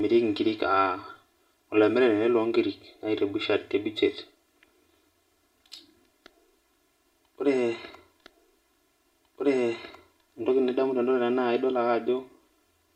nemirieki enkiri, olaimirani ale loo inkiri naa te busheri, ore entoki nidamu tenatoki na idol ake ajo,